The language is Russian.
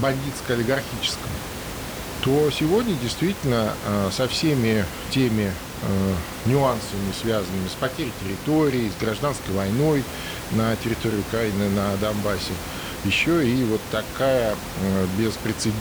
бандитско-олигархическом, то сегодня действительно а, со всеми теми а, нюансами, связанными с потерей территории, с гражданской войной на территории Украины, на Донбассе, еще и вот такая беспрецедентная